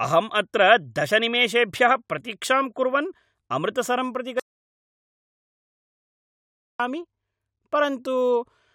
अहं अत्र दश निमेषेभ्यः प्रतीक्षां कुर्वन् अमृतसरं प्रति पृच्छामि, परन्तु